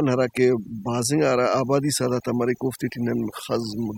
ہراکہ بھازِنگا ہرا آبادی سہدارت آ مریک اوفتے ٹی نن خزم،